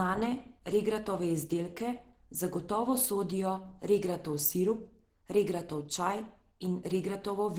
znane regratove izdelke zagotovo sodijo regratov sirup, regratov čaj in regratovo